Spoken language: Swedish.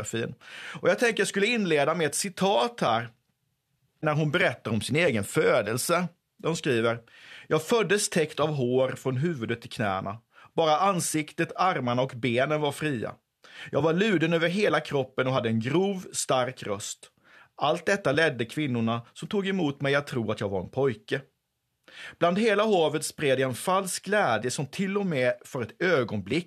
Och jag tänker jag skulle inleda med ett citat här när hon berättar om sin egen födelse. Hon skriver, jag föddes täckt av hår från huvudet till knäna. Bara ansiktet, armarna och benen var fria. Jag var luden över hela kroppen och hade en grov, stark röst. Allt detta ledde kvinnorna som tog emot mig att tro att jag var en pojke. Bland hela hovet spred en falsk glädje som till och med för ett ögonblick